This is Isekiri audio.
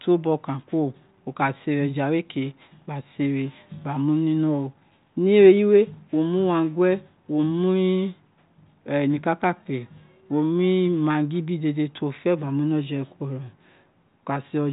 ubokan kuro wo ka sērē eja we ̄ kē, sere gba mu ni inọ ini ira eyiwe wo wa mu urua ngue wo mee maggi biri dede ti wo fẹ gbo mu ni ọjẹ we ̄ kuro renwo kasere